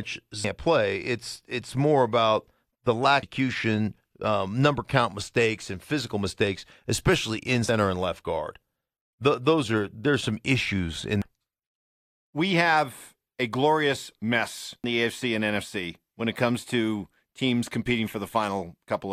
can't play. It's, it's more about, the lack execution um, number count mistakes and physical mistakes, especially inside center and left guard. Th- those are there's some issues in We have a glorious mess the AFC and NFC when it comes to teams competing for the final couple